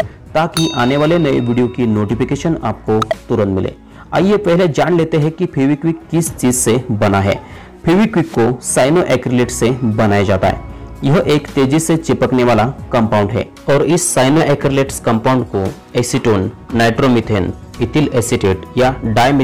ताकि आने वाले नए वीडियो की नोटिफिकेशन आपको तुरंत मिले आइए पहले जान लेते हैं कि फेविक्विक किस चीज़ से बना है फेविक्विक को साइनो एक्रिलेट से बनाया जाता है यह एक तेज़ी से चिपकने वाला कंपाउंड है और इस साइनो एक्रिलेट्स कंपाउंड को एसीटोन नाइट्रोमिथेन इथिल एसिटेट या डायमिथिल